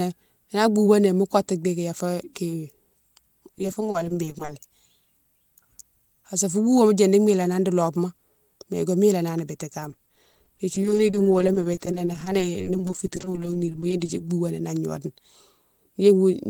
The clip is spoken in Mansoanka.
nan boubé né mo kotou dike ya fé ki, ya fé ghole mikema lé, parce que fou bouba ma yadi milénani di lobema mais ko milénani biti kama, dékdi yoni idini gholoma iwitini hanni ni boughoune fitirma lome ni mo yike dékdi boubani an gnode na, mo yike